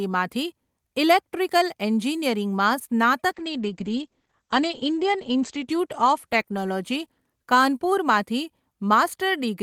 electrical એન્જિનિયરિંગમાં સ્નાતકની ડિગ્રી અને ઇન્ડિયન ઇન્સ્ટિટ્યૂટ ઑફ ટેક્નોલોજી, કાનપુરમાંથી માસ્ટર ડિગ્રી